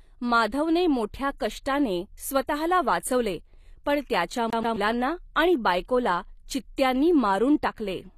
माधवने मोठ्या कष्टाने स्वतःला वाचवले पण त्याच्या मुलांना आणि बायकोला चित्त्यांनी मारुन टाकले.